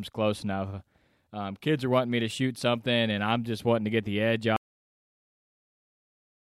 close enough. Um, kids are wanting me to shoot something, and I'm just wanting to get the edge